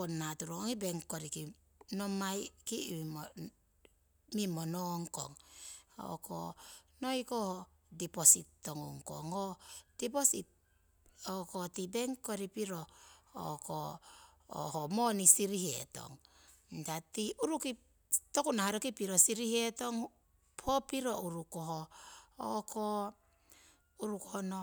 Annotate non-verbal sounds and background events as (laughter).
ponna turong ongi bank koriki nommai ki iwimo, mimmo nongkong, noi ko diposit tongungkong, ho diposit o'ko tii bank kori piro, o'ko ho moni sirihetong. (unintelligible) tii uruki, toku nah roki piro sirihetong, ho piro urukoh o'ko urukohno